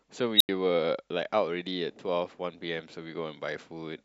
so we were like out already ah twelve one P_M so we go and buy food